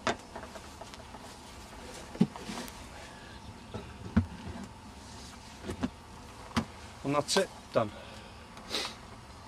And that's it, done.